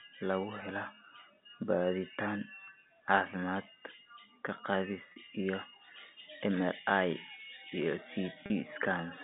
lagu helaa baadhitaan caafimaad, ka-qaadis, iyo MRI iyo CT scans.